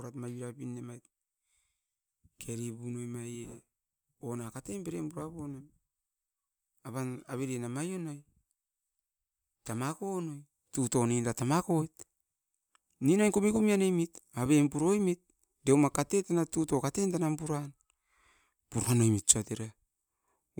Ona iin oin kum kum pum tauara kotop poim. Mava tan suean